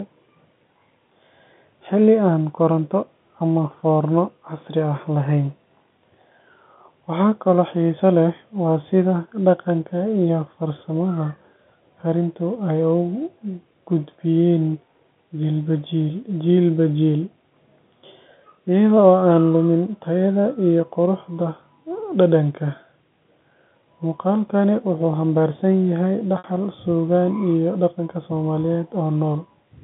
xilli aan koronto ama foorno casri ah la hayn. Waxa kaloo xiiso leh waa sida dhaqanka iyo farsamada karintu ay u gudbiyeen jiilba jiil, iyada oo aan lumin tayada iyo quruxda dhadhanka. Muuqaalkani wuxuu xambaarsan yahay dhaxal, suugaan iyo dhaqanka Soomaaliyeed oo nool.